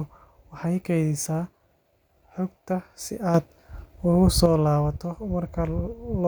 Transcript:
waxay kaydisaa xogta si aad ugu soo laabato marka